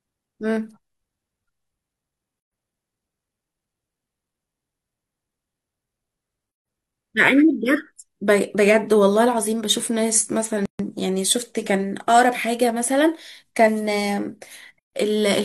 مع اني بجد ب- بجد والله العظيم بشوف ناس مثلا يعني شفت كان اقرب حاجة مثلا كان آم، ال-